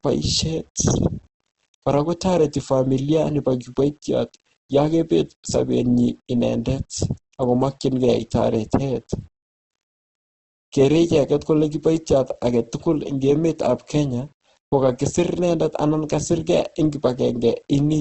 boisiet. Kora kotoreti familia nepo kiboitiot yokebet sapet nyii inendet, akomakchinkei torotet. Kere icheket kole kiboitiot age tugul eng emet ap Kenya, ko kakisir inendet anan kasirkei eng kibagenge